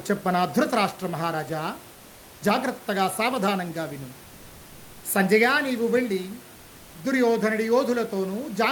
చెప్పనా ధృతరాష్ట్ర మహారాజా జాగ్రత్తగా సావధానంగా విను సంజయా నీవు వెళ్ళి దుర్యోధనుడి యోధులతోనూ